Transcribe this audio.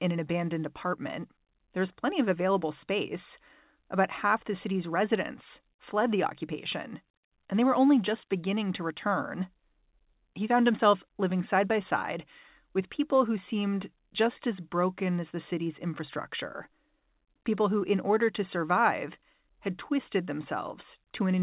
in an abandoned apartment. There's plenty of available space. About half the city's residents fled the occupation, and they were only just beginning to return. He found himself living side by side with people who seemed just as broken as the city's infrastructure. People who, in order to survive, had twisted themselves to an